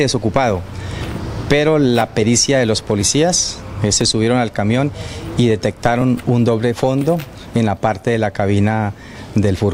desocupado pero la pericia de los policías eh, se subieron al camión y detectaron un doble fondo en la parte de la cabina del